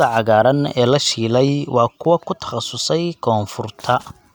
cagaaran ee la shiilay waa kuwo ku takhasusay koonfurta.